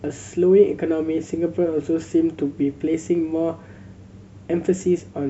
a slowing economy Singaporean also seem to be placing more emphasis on